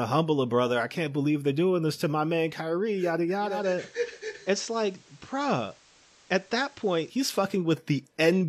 to humble a brother. I can't believe they're doing this to my man Kyrie." Yada yada. it's like, bruh, at that point, he's fucking with the